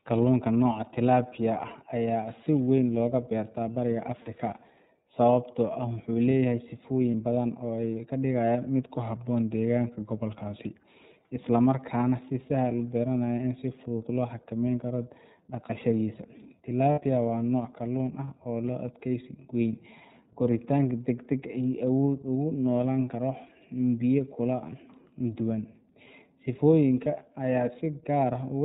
Kalluunka nooca tilapia ah ayaa si weyn looga beertaa Bariga Afrika sababtoo ah wuxuu leeyahay sifooyin badan oo ka dhigaya mid ku habboon deegaanka gobolkaas, isla markaana u sahla beeraleyda inay si fudud u xakameeyaan dhaqashadiisa. Tilapia waa nooc kalluun ah oo leh adkaysi weyn, koritaan degdeg ah, iyo awood uu ugu noolaan karo xaalado biyo oo kala duwan. Sifooyinkan ayaa si gaar ah uga